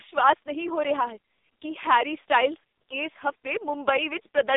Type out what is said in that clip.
ਵਿਸ਼ਵਾਸ ਨਹੀਂ ਹੋ ਰਿਹਾ ਹੈ ਕੀ ਹੈਰੀ ਸਟਾਈਲਜ਼ ਇਸ ਹਫ਼ਤੇ ਮੁੰਬਈ ਵਿੱਚ ਪ੍ਰਦਰਸ਼ਨ